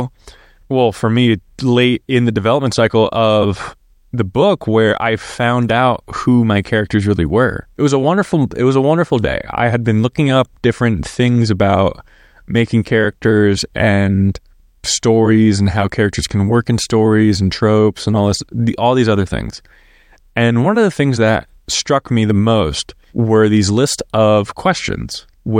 well, for me, late in the development cycle of the book where I found out who my characters really were. It was a wonderful it was a wonderful day. I had been looking up different things about making characters and stories and how characters can work in stories and tropes and all this, the, all these other things. And one of the things that struck me the most were these list of questions